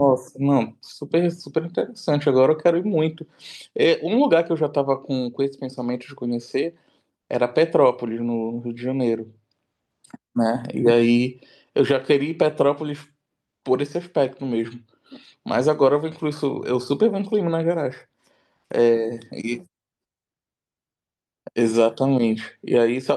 Nossa, não, super, super interessante. Agora eu quero ir muito. É, um lugar que eu já estava com, com esse pensamento de conhecer era Petrópolis, no Rio de Janeiro, né? E aí eu já queria ir Petrópolis por esse aspecto mesmo. Mas agora eu vou incluir, isso eu super vou incluir Minas Gerais. E- exatamente. E aí só,